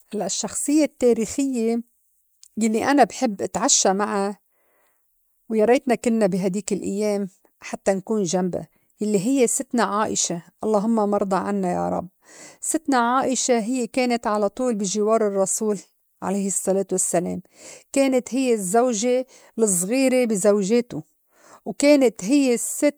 هلّئ الشّخصيّة التاريخيّة يلّي أنا بحب إتعشّى معا ويا ريتنا كِنّا بي هيديك الأيام حتّى نكون جنبى الّي هيّ ستنا عائشة اللهم مرضى عنّا يا رب، ستنا عائشة هيّ كانت على طول بي جوار الرّسول عليه الصّلاة والسّلام كانت هيّ الزّوجة لزغيره بي زوجاته وكانت هيّ السّت